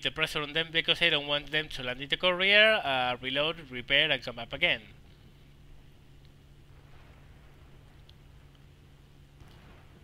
the pressure on them because I don't want them to land in the carrier, uh, reload, repair, and come up again.